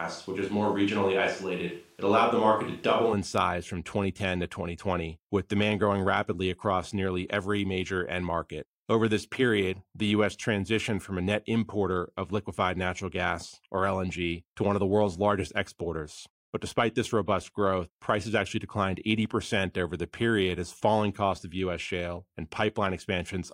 which is more regionally isolated, it allowed the market to double in size from 2010 to 2020, with demand growing rapidly across nearly every major end market. Over this period, the U.S. transitioned from a net importer of liquefied natural gas, or LNG, to one of the world's largest exporters. But despite this robust growth, prices actually declined 80% over the period as falling costs of U.S. shale and pipeline expansions